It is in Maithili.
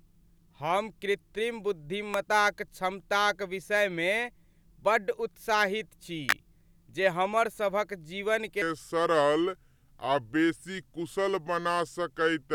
हम कृत्रिम बुद्धिमत्ताक क्षमताक विषयमे बड्ड उत्साहित छी जे हमर सभक जीवनकेँ सरल आ बेसी कुशल बना सकैत